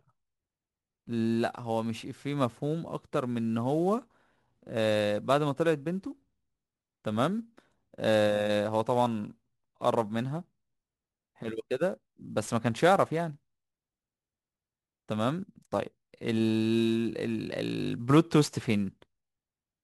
لا هو مش في مفهوم اكتر من ان هو آه بعد ما طلعت بنته تمام آه هو طبعا قرب منها حلو كده بس ما كانش يعرف يعني تمام طيب ال ال البلوت تويست فين